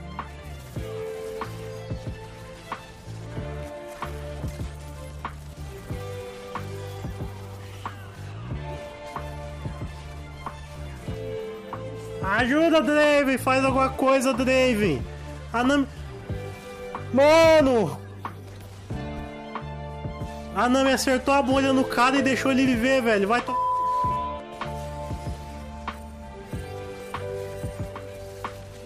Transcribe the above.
Ajuda, Draven! Faz alguma coisa, Draven! A Nami... Mano! A Nami acertou a bolha no cara e deixou ele viver, velho. Vai tomar...